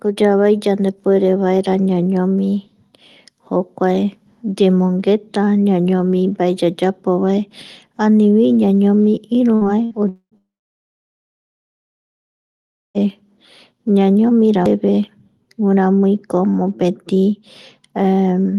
yavai yandepuerevaera ñañomi jokuae yemongeta ñañomi mbae yayapovae anivi ñañomi iruvae oyapo ñañomi rambueve guiramuiko mopeti